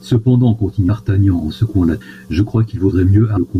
Cependant, continua d'Artagnan en secouant la je crois qu'il vaudrait mieux le